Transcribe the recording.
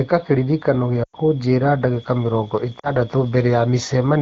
Andĩka kĩririkano gĩa kũnjĩra ndagĩka mĩrongo ĩtandatũ mbere ya mĩcemanio